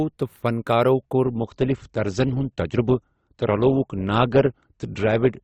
تہٕ فنکارو کوٚر مُختٔلِف طرزن ہُند تجرُبہٕ تہٕ رَلووُکھ ناگٕر تہٕ ڈرٛاوِڈ